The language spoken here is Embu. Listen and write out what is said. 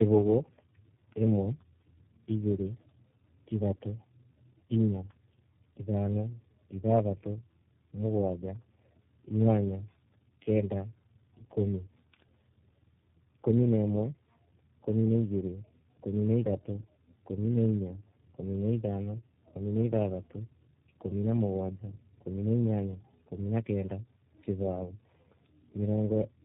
Kibugu, imwe. igiri. ithatu, inya, ithano, ithathatu, inyanya, kenda ikumi. Ikumi na imwe, ikumi na igiri, ikumi na ithatu, ikumi na inya, ikumi na ithano, ikumi na mugwanja, ikumi na inyanya, ikumi na kenda, kibao.